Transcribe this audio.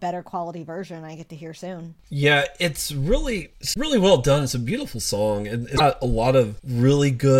better quality version I get to hear soon. Yeah, it's really it's really well done. It's a beautiful song, and it's got a lot of really